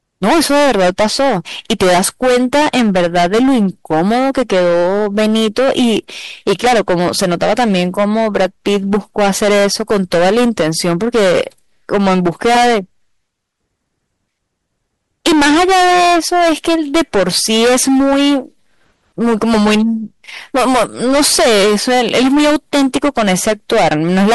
No, eso de verdad pasó. Y te das cuenta en verdad de lo incómodo que quedó Benito. Y, y claro, como se notaba también cómo Brad Pitt buscó hacer eso con toda la intención, porque como en búsqueda de... Y más allá de eso, es que él de por sí es muy, muy, como muy, mu- mu- no sé, eso, él, él es muy auténtico con ese actuar. No es la